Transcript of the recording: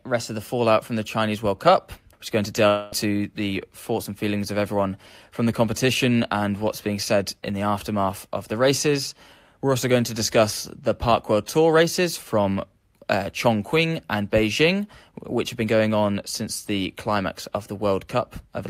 rest of the fallout from the Chinese World Cup. We're going to delve into the thoughts and feelings of everyone from the competition and what's being said in the aftermath of the races. We're also going to discuss the Park World Tour races from uh, Chongqing and Beijing, which have been going on since the climax of the World Cup over